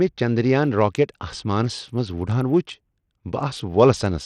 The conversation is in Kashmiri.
مےٚ چندریان راکٹ آسمانس منٛز وۄڑان وُچھ بہٕ آس وۄلسنس۔